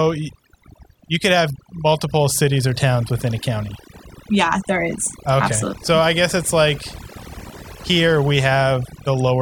you could have multiple cities or towns within a county. Yeah, there is. Okay, Absolutely. so I guess it's like here we have the Lower